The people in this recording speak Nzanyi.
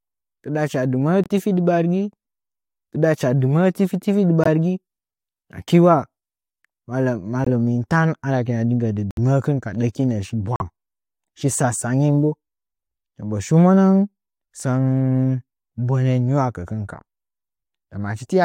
nduɗa hɨcha dɨmə’ə tifi dɨbargi ndɨhɨcha dɨmə’ə tifi tifi dɨbargi aki wa malmin hɨkin ringə dɨdi mə’ə kɨn ka dəkina shin bulang shi sang – sangi nden bo shiu nə ngən sən bonen ngi wakəkɨn kamu ndamə achi ti wa